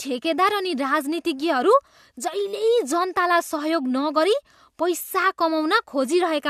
ठेकेदार अनि राजनीतिज्ञहरू जहिल्यै जनतालाई सहयोग नगरी पैसा कमाउन खोजिरहेका